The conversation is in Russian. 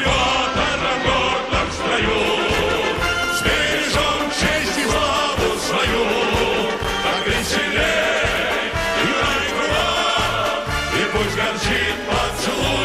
а на гордом строю, Сбережем честь и славу свою, Так веселей играй, рай И пусть горчит поцелуй